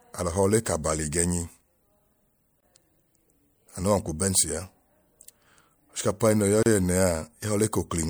alọ họọ le k'abaligẹnyi anu w'ọnku bẹns a, ochikapa ẹnoi y'ọyẹẹnẹ a ehọọ le k'oklinwẹ